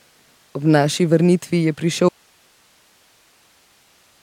Ob naši vrnitvi je prišel